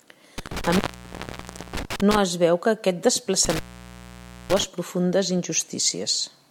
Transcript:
es veu que aquest desplaçament profundes injustícies.